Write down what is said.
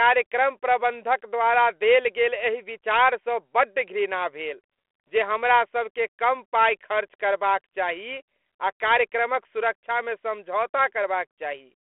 कार्यक्रम प्रबन्धक द्वारा देल गेल एहि विचारसँ बड्ड घृणा भेल जे हमरासभकेँ कम पाइ खर्च करबाक चाही आ कार्यक्रमक सुरक्षामे समझौता करबाक चाही।